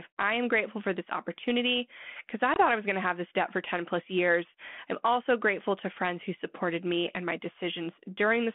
I am grateful for this opportunity because I I was going to have this debt for 10 plus years. I'm also grateful to friends who supported me and my decisions during this